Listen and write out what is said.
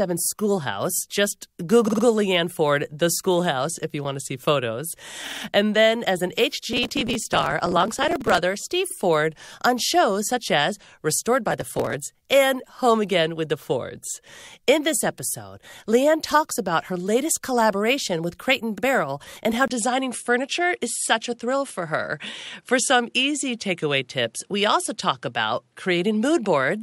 schoolhouse. Just Google Leanne Ford, the schoolhouse, if you want to see photos. And then as an HGTV star alongside her brother, Steve Ford, on shows such as Restored by the Fords and home again with the Fords. In this episode, Leanne talks about her latest collaboration with Crate and Barrel and how designing furniture is such a thrill for her. For some easy takeaway tips, we also talk about creating mood boards,